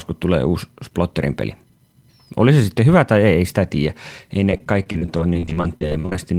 kun tulee uusi Splotterin peli. Oli se sitten hyvä tai ei, ei sitä tiedä. Ei ne kaikki nyt ole niin timantteja ja monesti